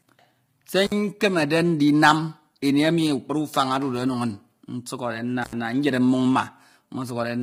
Se nkemede nchnam ini emi akpni ufañ. odude ono inn, nsukhode nnana nyene mmọñ mma mosukhore